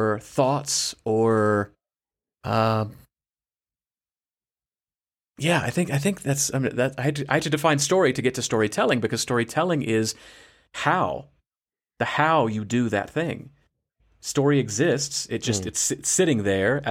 thoughts or um, yeah, I think I think that's I mean, that I had, to, I had to define story to get to storytelling because storytelling is how the how you do that thing. Story exists; it just mm. it's, it's, sitting there